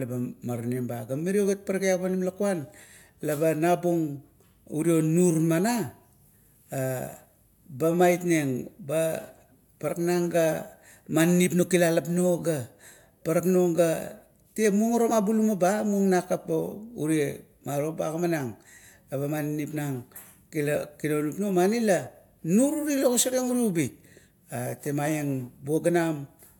leba maranim ba. Ga mirio gat parakiap onim lukuan liba nabu urio nur mana eba matneng, eba paraknang ga maninip nung kilalap nuo ga paraknug ga muong arom abuluma ba, menakap bo ure maro, bagogimanang eba maninip nang kilan, kinolup nuo muana la nur uri la ogosareng uri ubi. A temaieng, bubuo ganam